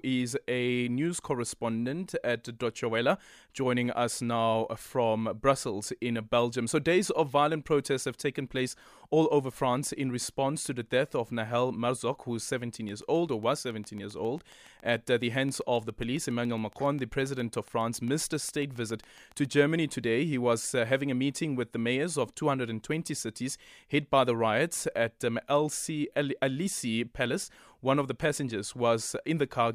is a news correspondent at Deutsche Welle, joining us now from Brussels in Belgium. So, days of violent protests have taken place all over France in response to the death of Nahel Merzouk, who's 17 years old or was 17 years old, at uh, the hands of the police. Emmanuel Macron, the president of France, missed a state visit to Germany today. He was uh, having a meeting with the mayors of 220 cities hit by the riots at um, Elysee, El- Elysee Palace, one of the passengers was in the car,